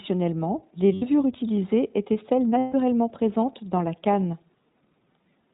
Traditionnellement les levures utilisées étaient celles naturellement présentes dans la canne.